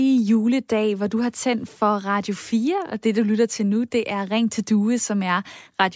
juledag, hvor du har tændt for Radio 4, og det du lytter til nu, det er Ring til Due, som er Radio